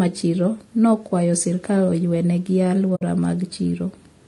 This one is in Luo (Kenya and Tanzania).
ma chiro no okwayo sirkal oywe ne gi aluora mag chiro